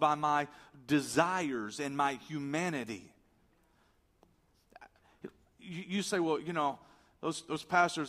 by my desires and my humanity. You, you say, well, you know, those, those pastors